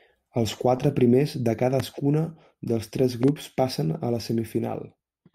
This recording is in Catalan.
Els quatre primers de cadascuna dels tres grups passen a la semifinal.